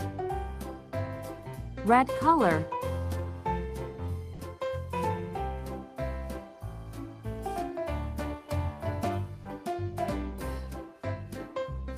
red color.